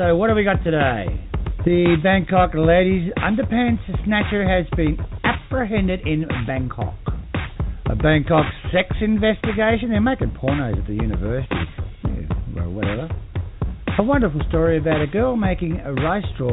So what have we got today? The Bangkok ladies underpants snatcher has been apprehended in Bangkok. A Bangkok sex investigation? They're making pornos at the university. Yeah, well, whatever. A wonderful story about a girl making a rice straw